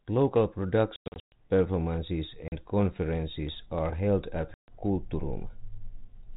Local productions, performances and conferences are held at "Kulturum".